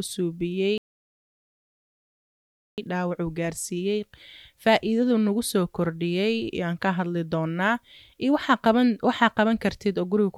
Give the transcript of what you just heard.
suubiyey dhaawacuu gaarsiiyey faa-iidadu nagu soo kordhiyey yaan ka hadli doonaa iyo waxaa qaban kartid oo guriga ku